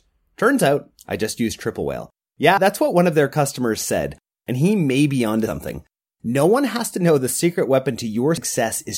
Turns out I just used Triple Whale. Yeah, that's what one of their customers said, and he may be onto something. No one has to know the secret weapon to your success is